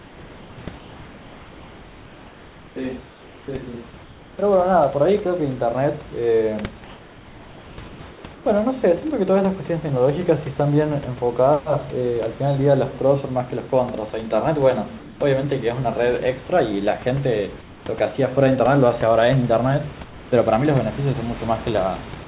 Sí, sí, sí. Pero bueno, nada, por ahí creo que Internet, eh, bueno, no sé, siento que todas estas cuestiones tecnológicas, si están bien enfocadas, eh, al final del día los pros son más que los contras. O sea, Internet, bueno, obviamente que es una red extra y la gente lo que hacía fuera de Internet lo hace ahora en Internet, pero para mí los beneficios son mucho más que las,